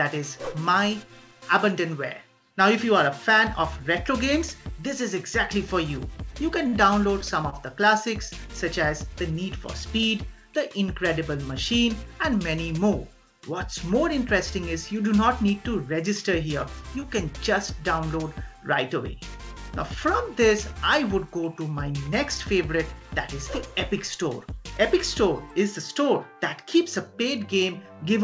that is My Abandonware. Now if you are a fan of retro games, this is exactly for you. You can download some of the classics such as The Need for Speed, The Incredible Machine and many more. What's more interesting is you do not need to register here, you can just download right away. Now from this, I would go to my next favorite that is the Epic Store. Epic Store is the store that keeps a paid game